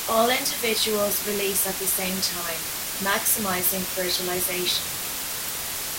All individuals release at the same time, maximising fertilisation.